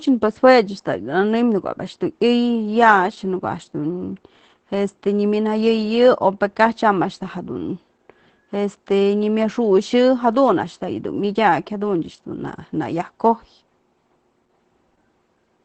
pues jue ëch dun nënëm në ko'o bi'i a'ax dun yëy ya'ax, në ko'o a'ax dun este nëwi'in jayëyjë o pë kaj tyam a'ax dun este nyamëxu'xi jadun a'ax da yëdun mëdyakë, jadun ëch dun në yaj ko'ojyë.